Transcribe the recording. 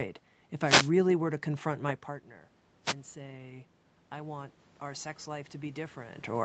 If I really were to confront my partner and say, I want our sex life to be different, or